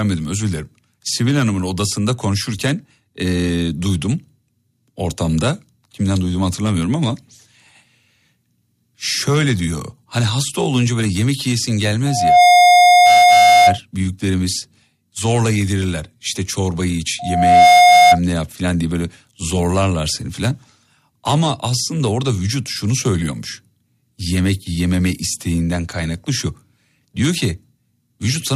öğrenmedim özür dilerim. Sivil Hanım'ın odasında konuşurken e, duydum ortamda kimden duydum hatırlamıyorum ama şöyle diyor hani hasta olunca böyle yemek yiyesin gelmez ya ama anneler büyüklerimiz zorla yedirirler. işte çorbayı iç, yemeğe ye, bilmem ne yap filan diye böyle zorlarlar seni filan. Ama aslında orada vücut şunu söylüyormuş. Yemek yememe isteğinden kaynaklı şu. Diyor ki vücut sana